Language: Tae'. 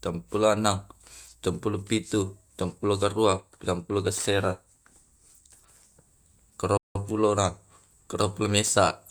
pitumpulo enneng, pitumpulo pitu, pitumpulo karua, pitumpulo kasera, aruapulona, aruapulona mesa,